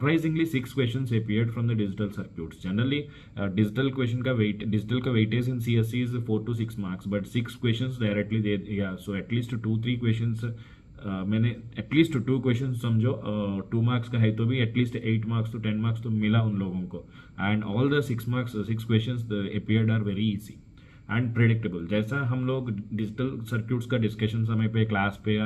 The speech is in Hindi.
surprisingly six question appear from the digital circuits generally digital question का वेट डिजिटल का weightage in C S C is four to six marks but six question directly दे दिया सो at least two three question Uh, मैंने एटलीस्ट टू क्वेश्चन समझो टू uh, मार्क्स का है तो भी at least eight marks to ten marks तो मिला उन लोगों को and all the six marks six question appeared are very easy and predictable जैसा हम लोग डिजिटल सर्क्यूट्स का डिस्कशन समय पे क्लास पे